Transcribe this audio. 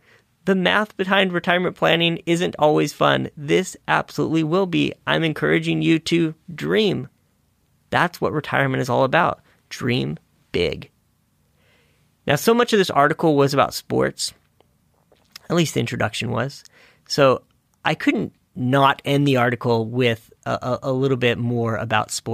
The math behind retirement planning isn't always fun. This absolutely will be. I'm encouraging you to dream. That's what retirement is all about. Dream big. Now, so much of this article was about sports, at least the introduction was. So I couldn't not end the article with a, a, little bit more about